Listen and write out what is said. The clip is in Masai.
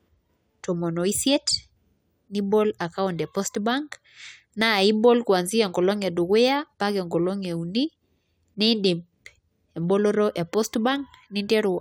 tomon o isiet, nibol acount e post bank, naa ibol kuanzia enkolong' e dukuya mpaka enkolong' e uni niindim emboloto e post bank ninteru